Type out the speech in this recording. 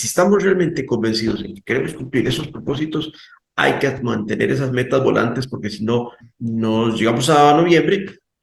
Si estamos realmente convencidos en que queremos cumplir esos propósitos, hay que mantener esas metas volantes porque si no, nos llegamos a noviembre